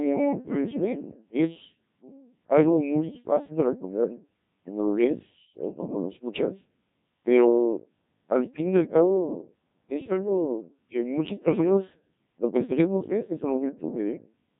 como te mencioné, es algo muy fácil de responder cuando lo lees o cuando lo escuchas, pero al fin y al cabo es algo que muchas personas lo pensarían dos veces al momento de